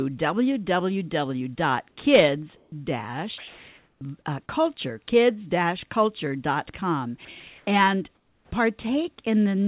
www.kids culturekids uh, culture, kids culture.com and partake in the